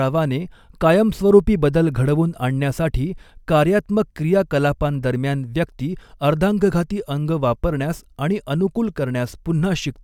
सरावाने, कायमस्वरूपी बदल घडवून आणण्यासाठी कार्यात्मक क्रियाकलापांदरम्यान व्यक्ती अर्धांगघाती अंग वापरण्यास आणि अनुकूल करण्यास पुन्हा शिकते.